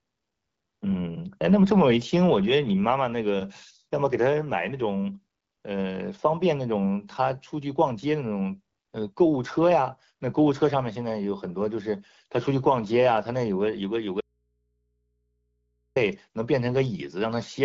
嗯，哎，那么这么一听，我觉得你妈妈那个，要么给她买那种，呃，方便那种她出去逛街的那种，呃，购物车呀。那购物车上面现在有很多，就是她出去逛街呀，她那有个有个有个备能变成个椅子，让她歇